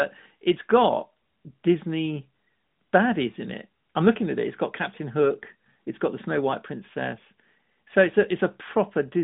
but it's got Disney baddies in it. I'm looking at it. It's got Captain Hook. It's got the Snow White Princess. So it's a it's a proper Disney